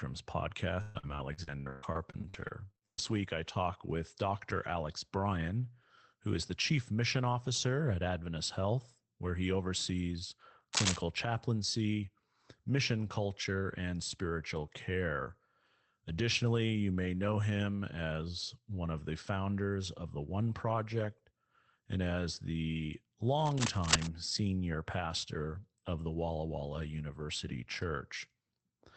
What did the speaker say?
podcast. I'm Alexander Carpenter. This week I talk with Dr. Alex Bryan, who is the Chief Mission Officer at Adventist Health, where he oversees clinical chaplaincy, mission culture, and spiritual care. Additionally, you may know him as one of the founders of the One Project and as the longtime senior pastor of the Walla Walla University Church.